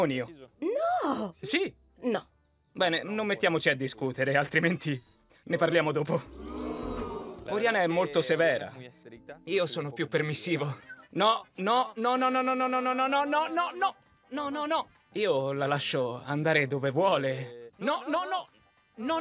io. No! Sì. No. Bene, non mettiamoci a discutere, altrimenti ne parliamo dopo. Oriana è molto severa. Io sono più permissivo. No, no, no, no, no, no, no, no, no, no, no, no, no, no, no, no. Io la lascio andare dove vuole. No, no, no, No,